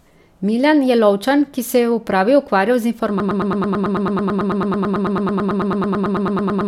Milan Jelovčan, ki se je v upravi ukvarjal z informatiko